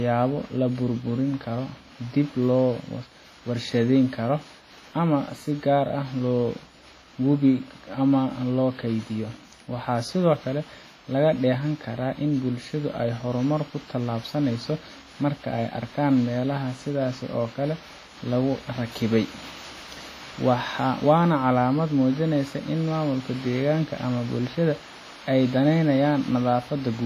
waxyaabo la burburin karo, dib loo warshadeyn karo , ama si gaar ah loo gubo ama loo kaydiyo. Waxaa sidoo kale laga dheehan karaa in bulshadu ay horumar ku tallaabsaneyso marka ay arkaan meelaha sidaasi oo kale ah lagu rakibay, waana calaamad muujinaysa in maamulka deegaanka ama bulshada ay daneynayaan nadaafadda